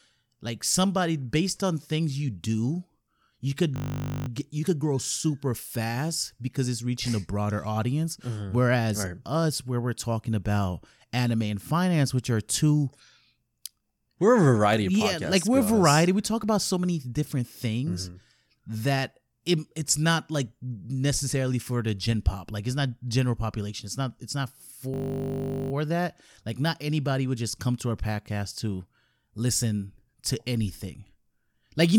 Like somebody based on things you do you could get, you could grow super fast because it's reaching a broader audience mm-hmm. whereas right. us where we're talking about anime and finance which are two we're a variety of podcasts, yeah, like we're a variety. We talk about so many different things mm-hmm. that it, it's not like necessarily for the gen pop. Like it's not general population. It's not it's not for that. Like not anybody would just come to our podcast to listen to anything. Like you